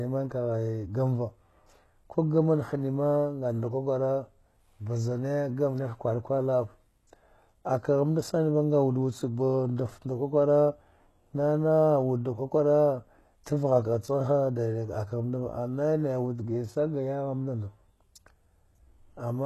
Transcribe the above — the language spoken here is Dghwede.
man kaghe gam va ku gaman hni maa ngana da kwa kwara bzane gamne ha kwari kwar la’a va akagh mnda sanama nga wud-wud cha ba ndaft kw-kwala nana awud da kwakwara tav ghak gha chaghe ha daidai da akagh mndava nai wud gi’a sana ga yayagh nda luwa ama